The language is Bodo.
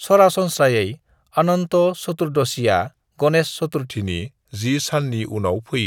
सरासनस्रायै अनन्त चतुर्दशीआ गणेश चतुर्थीनि 10 साननि उनाव फैयो।